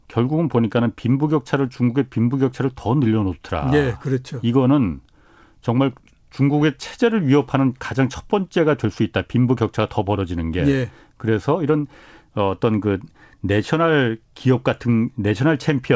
결국은 보니까는 빈부격차를 중국의 빈부격차를 더 늘려놓더라. 네, 그렇죠. 이거는 정말 중국의 체제를 위협하는 가장 첫 번째가 될 수 있다. 빈부격차가 더 벌어지는 게. 네. 그래서 이런 어, 어떤 그 내셔널 기업 같은 내셔널 챔피언